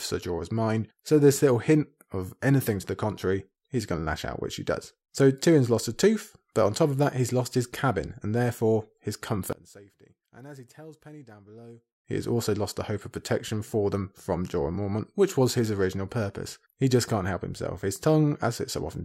Ser Jorah's mind. So this little hint of anything to the contrary, he's going to lash out, which he does. So Tyrion's lost a tooth, but on top of that, he's lost his cabin and therefore his comfort and safety. And as he tells Penny down below, he has also lost the hope of protection for them from Jorah Mormont, which was his original purpose. He just can't help himself. His tongue, as it so often